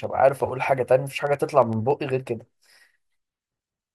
هبقى عارف اقول حاجه تانية مفيش حاجه تطلع من بقي غير كده